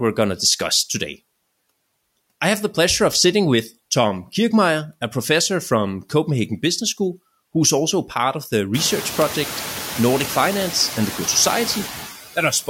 we're gonna discuss today. I have the pleasure of sitting with Tom Kirchmaier, a professor from Copenhagen Business School, who's also part of the research project Nordic Finance and the Good Society, that are